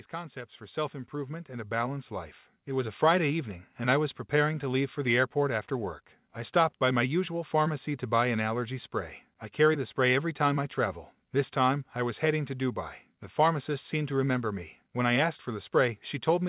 Concepts for Self Improvement and a Balanced Life. It was a Friday evening, and I was preparing to leave for the airport after work. I stopped by my usual pharmacy to buy an allergy spray. I carry the spray every time I travel. This time, I was heading to Dubai. The pharmacist seemed to remember me. When I asked for the spray, she told me